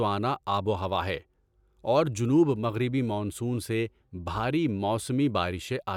سوانہ آب و ہوا ہے اور جنوب مغربی مانسون سے بھاری موسمی بارشیں